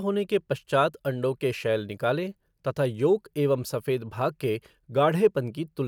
होने के पश्चात अण्डों के शैल निकालें तथा योक एवं सफेद भाग के गाढ़ेपन की